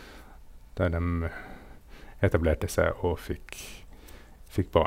Der dem etablerte seg og fikk fikk barn.